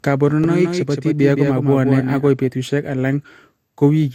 Kaborunoik chebo TBI komabwone akoi betusiek ala kowikisiek